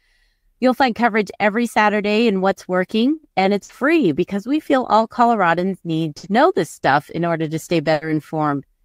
You'll find coverage every Saturday in What's Working, and it's free because we feel all Coloradans need to know this stuff in order to stay better informed.